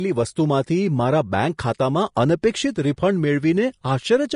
વસ્તુમાંથી મારા બેંક ખાતામાં અનપેક્ષિત રિફંડ મેળવીને આશ્ચર્યચકિત